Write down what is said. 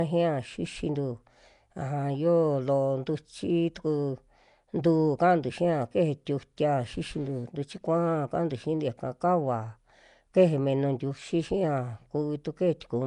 xia xixintu, aja yoo loo ntuchi tuku ntu'u ka'antu xia keje tiutia xixintu, ntuchi kuaá kantu xin yaka kavaa keje minu ntiuxi xiaa kuvi tu keje tikumi